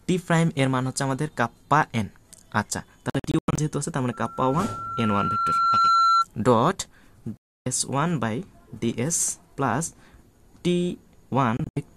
টি prime এর মান হচ্ছে আমাদের কাপ্পা এন আচ্ছা তাহলে টি ওয়ান যেহেতু আছে তার মানে kappa one N one vector okay dot DS one by DS plus T one vector